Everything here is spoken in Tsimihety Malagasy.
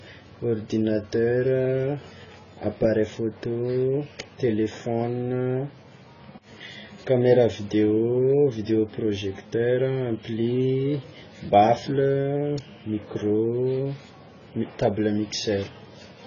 ordinateur, appareil photo, telefôna, camera video, video projecteur, ampli, baffle, micro, table mixeur.